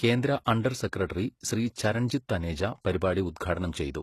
കേന്ദ്ര under secretary Shri Charanjit Taneja പരിപാടി ഉദഘാടനം ചെയ്തു.